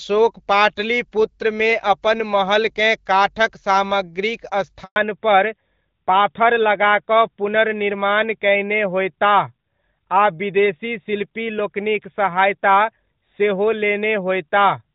अशोक पाटलिपुत्रमे अपन महलकेँ काठक सामग्रीक स्थानपर पाथर लगाकऽ पुनर्निर्माण कयने होयताह, आ विदेशी शिल्पी लोकनिक सहायता सेहो लेने होयताह।